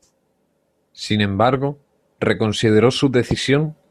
Sin embargo, reconsideró su decisión